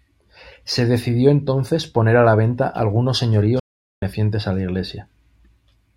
Se decidió entonces poner a la venta algunos señoríos pertenecientes a la Iglesia.